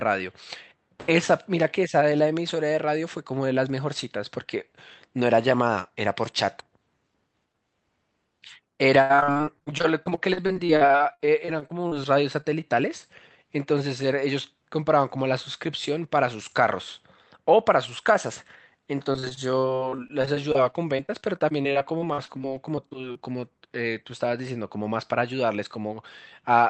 radio. Esa, mira que esa de la emisora de radio fue como de las mejorcitas porque no era llamada, era por chat. Era, mm, yo le- como que les vendía, eh, eran como unos radios satelitales, entonces era- ellos compraban como la suscripción para sus carros o para sus casas. Entonces yo les ayudaba con ventas, pero también era como más como, como tú, como eh, tú estabas diciendo, como más para ayudarles, como a, a que el